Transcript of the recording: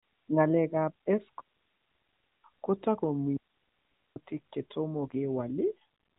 Ngalekab Escrow ko tagomiten tebutik che tomo kewol ii?